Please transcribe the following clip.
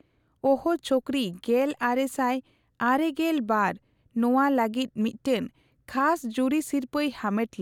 ᱳᱦ ᱪᱷᱳᱠᱨᱤ ᱜᱮᱞ ᱟᱨᱮᱥᱟᱭ ᱟᱨᱮᱜᱮᱞ ᱵᱟᱨ ᱱᱚᱣᱟ ᱞᱟᱹᱜᱤᱫ ᱢᱤᱫᱴᱟᱝ ᱠᱷᱟᱥ ᱡᱩᱨᱤ ᱥᱤᱨᱯᱟᱹᱭ ᱦᱟᱢᱮᱴᱞᱮᱫᱟ